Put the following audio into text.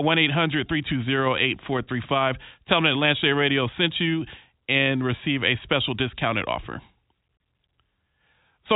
1-800-320-8435. Tell them that Lance J Radio sent you and receive a special discounted offer. So